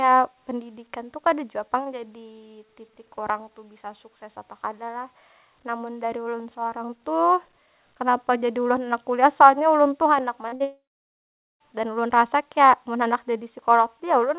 kaya pendidikan tu kada jua pang jadi titik urang tu bisa sukses atau kada lah. Nah, mun dari ulun sorang tu, kenapa ulun handak kuliah? Soalnya ulun tu handak ma jadi Dan ulun rasa kaya, mun handak jadi psikolog tu ya ulun